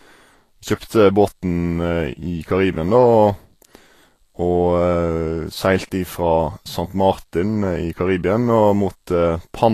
Kjøpte båten i Karibien, da, og og seilte ifra Sankt Martin i Karibien og mot